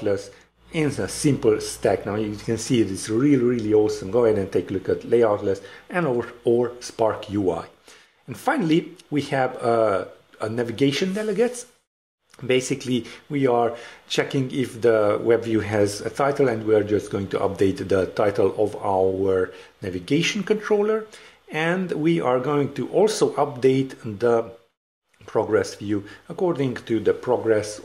in a simple stack. Now you can see it is really, really awesome. Go ahead and take a look at layoutless and or, or Spark UI. And finally, we have uh, a navigation delegates basically we are checking if the web view has a title and we're just going to update the title of our navigation controller and we are going to also update the progress view according to the progress